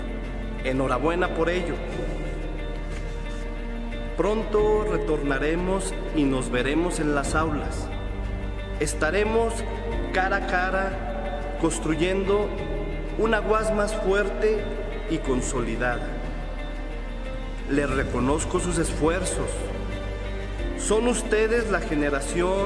Enhorabuena por ello. Pronto retornaremos y nos veremos en las aulas. Estaremos cara a cara construyendo una UAS más fuerte y consolidada. Les reconozco sus esfuerzos. Son ustedes la generación